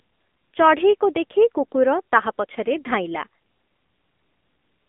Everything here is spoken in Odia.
ଚଢ଼େଇକୁ ଦେଖି କୁକୁର ତାହା ପଛରେ ଧାଇଁଲା ।